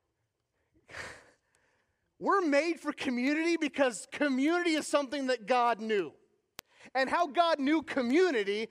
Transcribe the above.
we're made for community because community is something that God knew. And how God knew community